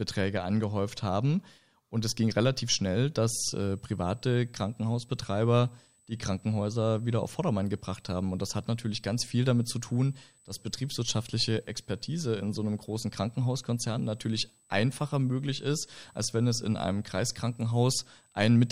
äh, angehäuft haben. Und es ging relativ schnell, dass äh, private Krankenhausbetreiber die Krankenhäuser wieder auf Vordermann gebracht haben. Und das hat natürlich ganz viel damit zu tun, dass betriebswirtschaftliche Expertise in so einem großen Krankenhauskonzern natürlich einfacher möglich ist, als wenn es in einem Kreiskrankenhaus einen